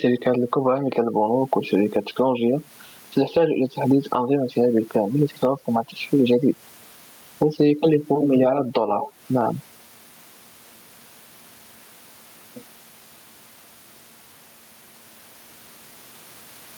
الشركات الكبرى مثل البنوك والشركات التكنولوجية ستحتاج إلى تحديث أنظمتها بالكامل التي تتوافق مع التشكيل الجديد هذا سيكلف مليارات دولار نعم